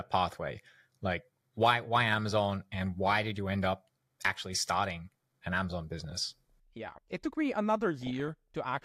pathway? Like, why why Amazon, and why did you end up actually starting an Amazon business? Yeah, it took me another year to